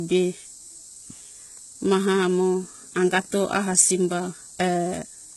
be maha amo angato simba